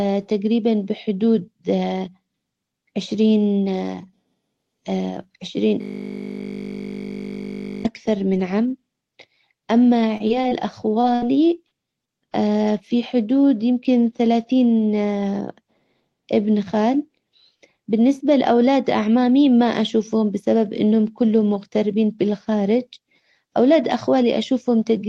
تجريبا بحدود عشرين عشرين اكثر من عم اما عيال اخوالي في حدود يمكن ثلاثين ابن خال. بالنسبة لاولاد اعمامي ما اشوفهم بسبب انهم كلهم مغتربين بالخارج. اولاد اخوالي اشوفهم